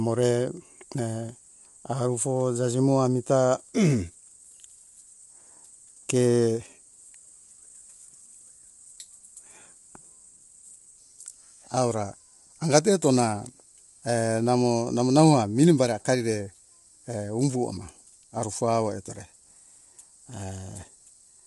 emor arufo jajemo amita ke aura angate tona namo namo namo a minimbar kaeve umbu ona arufo awo etore